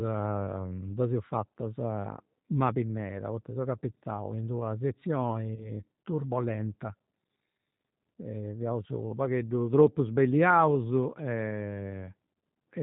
ddas eus fatas mali meda poita seu capitau in d'una setzioni turbolenta fiaus u' pagheddu tropu sbelliaus e